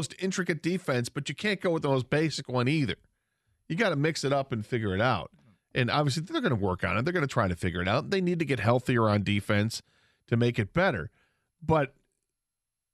most intricate defense, but you can't go with the most basic one either. You got to mix it up and figure it out. And obviously, they're going to work on it. They're going to try to figure it out. They need to get healthier on defense to make it better. But